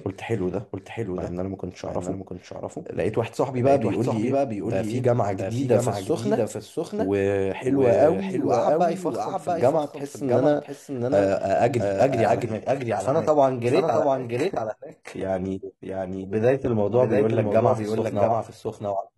قلت حلو ده مع ان انا ما كنتش اعرفه لقيت واحد صاحبي بقى بيقول لي ايه ده في جامعة جديدة في السخنة وحلوة قوي وقعد بقى يفخم في الجامعة بحيث ان انا آه، آه، اجري اجري على هناك فانا طبعا جريت على هناك يعني بداية الموضوع بيقول لك جامعة في السخنة وعلى.